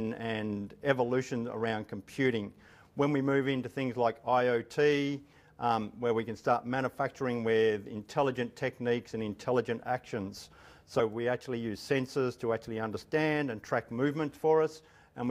and evolution around computing. When we move into things like IoT, um, where we can start manufacturing with intelligent techniques and intelligent actions. So we actually use sensors to actually understand and track movement for us, and